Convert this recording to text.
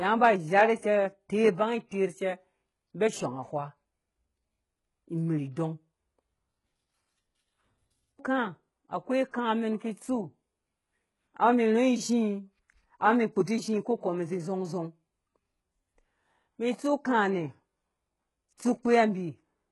enga ba gzharhe ceter banyi itɛr cɛ mbi shing awha imer ɔng kaã akwai kaã mɛn ki tsu au mi rɔi izhi ko kowa mi zi zɔng zɔng mi tsu kaã hã ne tsu kpea mbi